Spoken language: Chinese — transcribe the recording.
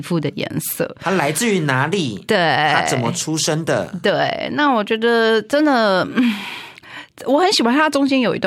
肤的颜色，它来自于哪里？对，他怎么出生的？对，那我觉得真的。我很喜欢他中间有一段